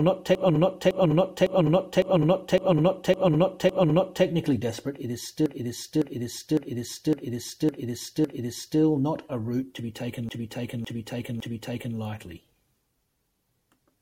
not technically desperate, it is still not a route to be taken lightly.